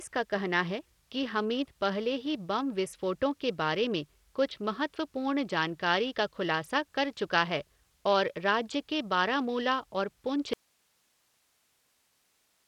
का कहना है कि हमीद पहले ही बम विस्फोटों के बारे में कुछ महत्वपूर्ण जानकारी का खुलासा कर चुका है और राज्य के बारामूला और पुंछ